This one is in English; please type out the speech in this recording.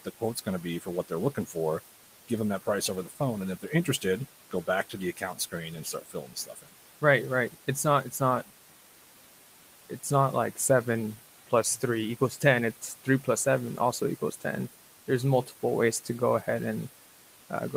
the quote's going to be for what they're looking for, give them that price over the phone, and if they're interested, go back to the account screen and start filling the stuff in. Right, right. It's not. It's not. It's not like seven plus 3 equals 10. It's 3 plus 7 also equals 10. There's multiple ways to go ahead and uh, go